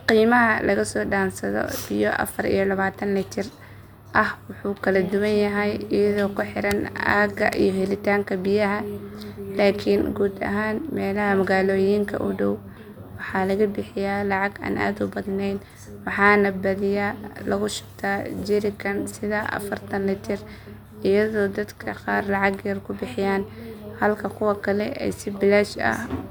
Qiimaha laga soo dhaansado biyo afar iyo labaatan litir ah wuu kala duwan yahay iyadoo ku xiran aagga iyo helitaanka biyaha laakiin guud ahaan meelaha magaalooyinka u dhow waxaa laga bixiyaa lacag aan aad u badnayn waxaana badiyaa lagu shubtaa jerrycan sida afartan litir iyadoo dadka qaar lacag yar ku bixiyaan halka kuwa kale ay si bilaash ah